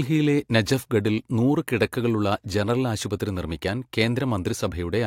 ന്യൂഡൽഹിയിലെ നജഫ്ഗഡിൽ നൂറ് കിടക്കകളുള്ള ജനറൽ ആശുപത്രി നിർമ്മിക്കാൻ കേന്ദ്രമന്ത്രിസഭയുടെ